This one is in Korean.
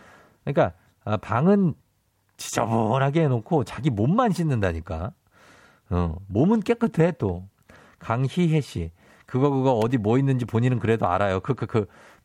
그러니까 아, 방은 지저분하게 해놓고 자기 몸만 씻는다니까. 어, 몸은 깨끗해 또. 강희혜 씨. 그거 그거 어디 뭐 있는지 본인은 그래도 알아요. 크크크.